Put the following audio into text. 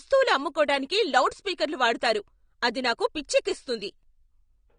వస్తువులు అమ్ముకోటానికి లౌడ్ స్పీకర్లు వాడతారు, అది నాకు పిచ్చెక్కిస్తుంది.